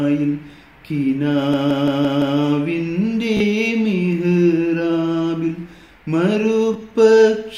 കിനാവിൻ്റെ மறுபக்ஷி